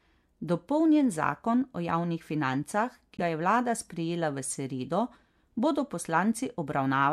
Dopolnjen zakon o javnih financah, ga je vlada sprejela v sredo, bodo poslanci obravnavali